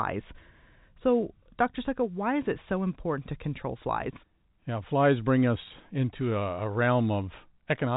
flies. So, Dr. Stokka, why is it so important to control flies? Yeah, flies bring us into a, a realm of economic